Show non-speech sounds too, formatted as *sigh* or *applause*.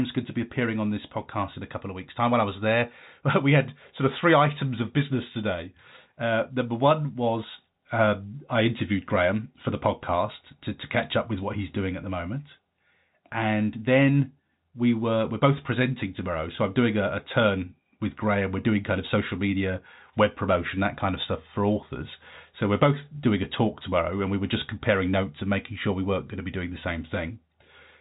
going to be appearing on this podcast in a couple of weeks' time. When I was there, *laughs* we had sort of three items of business today. Uh, number one was um, I interviewed Graham for the podcast to, to catch up with what he's doing at the moment, and then we were we're both presenting tomorrow. So I'm doing a, a turn with Graham, we're doing kind of social media, web promotion, that kind of stuff for authors. So we're both doing a talk tomorrow and we were just comparing notes and making sure we weren't going to be doing the same thing.